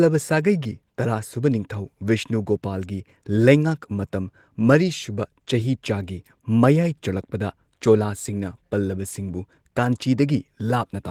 ꯄꯜꯂꯚꯥ ꯁꯥꯒꯩꯒꯤ ꯇꯔꯥ ꯁꯨꯕ ꯅꯤꯡꯊꯧ ꯚꯤꯁꯅꯨꯒꯣꯄꯥꯜꯒꯤ ꯂꯩꯉꯥꯛ ꯃꯇꯝ, ꯃꯔꯤ ꯁꯨꯕ ꯆꯍꯤꯆꯥꯒꯤ ꯃꯌꯥꯏ ꯆꯜꯂꯛꯄꯗ ꯆꯣꯂꯥꯁꯤꯡꯅ ꯄꯜꯂꯚꯥꯁꯤꯡꯕꯨ ꯀꯥꯟꯆꯤꯗꯒꯤ ꯂꯥꯞꯅ